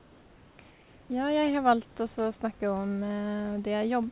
Ja, jeg har valgt å så snakke om det jeg jobber